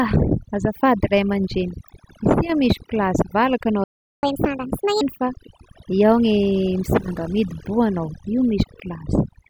Ah azafady ray aman-dregny isia misy plasy, valaka agnao eh misanga, sy magnino fa iaho ny misangà, midoboa agnao, io misy plasy